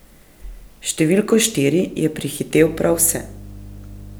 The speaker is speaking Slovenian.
S številko štiri je prehitel prav vse.